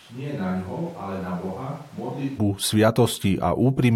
nie na ňo, ale na Boha, modlitbu, sviatosti a úprimný